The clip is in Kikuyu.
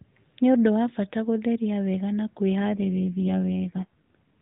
nĩ ũndũ wa bata gũtheria wega na kwĩhaarĩria wega